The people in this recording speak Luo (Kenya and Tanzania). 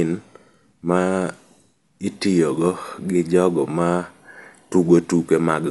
ma itiyogo gi jogo ma tugo tuke mag